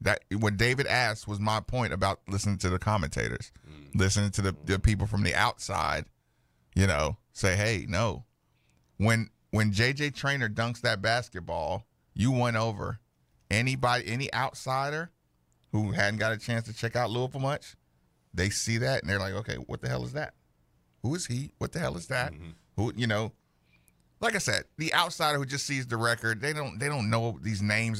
That what David asked was my point about listening to the commentators, mm. listening to the, the people from the outside, you know, say, hey, no. When when JJ Traynor dunks that basketball, you went over anybody, any outsider who hadn't got a chance to check out Louisville much. They see that and they're like, okay, what the hell is that? Who is he? What the hell is that? Mm-hmm. Who you know? like I said, the outsider who just sees the record, they don't they don't know these names